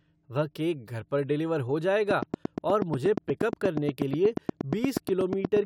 वह केक घर पर डिलीवर हो जाएगा और मुझे पिकअप करने के लिए बीस किलोमीटर